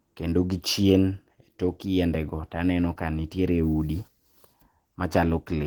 kendo gi chien tok yiendego taneno ka ntiere udi machalo